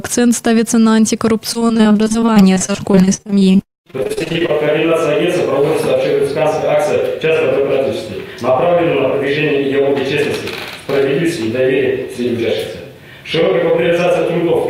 акцент ставится на антикоррупционное образование со школьной скамьи. В этой связи под координацией агентства проводится честности, справедливости и доверия среди учащихся. Широкая популяризация трудов